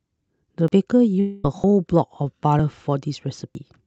the baker used a whole block of butter for this recipe